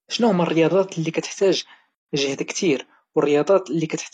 شناهوما الرياضات اللي كاتحتاج جهد كثير وشناهوما الرياضات اللي كاتحتاج